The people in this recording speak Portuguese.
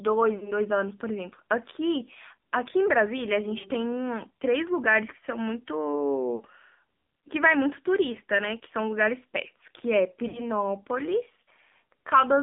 dois dois anos, por exemplo. Aqui, aqui em Brasília, a gente tem três lugares que são muito, que vai muito turista, né? Que são lugares pertos, que é Pirinópolis, Caldas